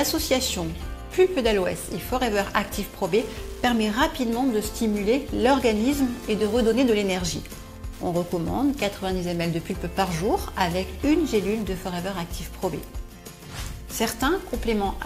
l'association pulpe d'aloès et Forever Active Pro B permet rapidement de stimuler l'organisme et de redonner de l'énergie. On recommande 90 ml de pulpe par jour avec une gélule de Forever Active Pro B. Certains compléments